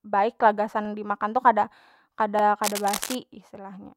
Baiklah gasan dimakan tu kada- kada kada basi istilahnya.